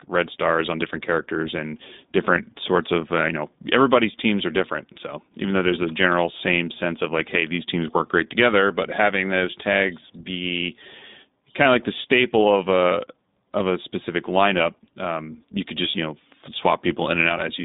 red stars on different characters and different sorts of uh, you know everybody's teams are different. So even though there's the general same sense of like, hey, these teams work great together, but having those tags be kind of like the staple of a of a specific lineup, um, you could just you know f- swap people in and out as you